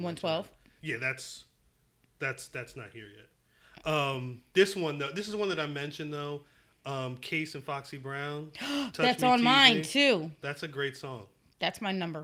One twelve. Yeah, that's that's that's not here yet. Um, this one though, this is one that I mentioned though. Um, Case and Foxy Brown. that's on mine too. That's a great song. That's my number